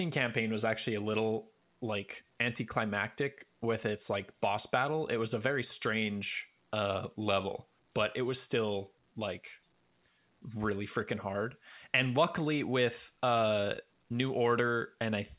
campaign was actually a little like anticlimactic with its like boss battle. It was a very strange uh, level, but it was still like really freaking hard. And luckily, with uh, New Order and I